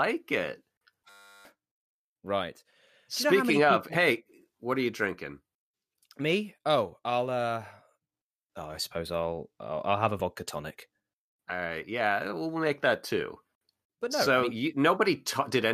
like it. Right. Speaking you know of, people... hey, what are you drinking? Me? Oh, I'll uh oh, I suppose I'll, I'll I'll have a vodka tonic. All right, yeah, we'll make that too. But no, so I mean, you, nobody ta- did